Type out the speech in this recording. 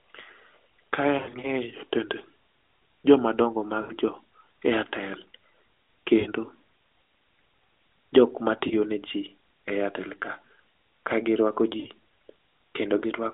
ka ang'e joma dongo mag jo airtel kendo jok matiyo ne jii e airtel ka kagirwako jii, kendo girwako